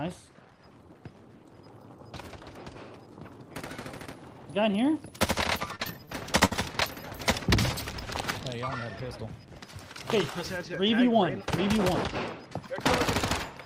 Nice. You got in here? Hey, I only had a pistol. Hey, 3v1, 3v1.